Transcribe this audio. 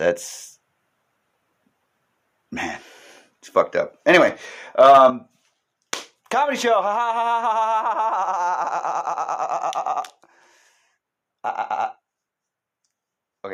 that's, man. It's fucked up. Anyway, um, comedy show. Ha ha ha ha ha ha ha ha ha.